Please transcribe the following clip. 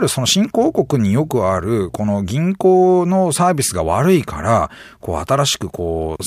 るその新興国によくあるこの銀行のサービスが悪いからこう新しくこう